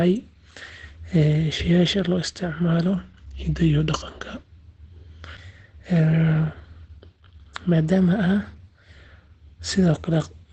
dacay sheyga loo isticmaalo hidaha iyo daqanka sido kale